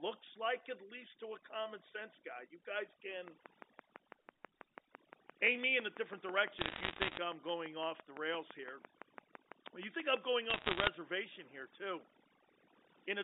looks like, at least to a common sense guy, you guys can aim me in a different direction if you think I'm going off the rails here. You think I'm going off the reservation here, too, in a